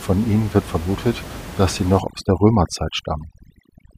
von ihnen wird vermutet, dass sie noch aus der Römerzeit stammen.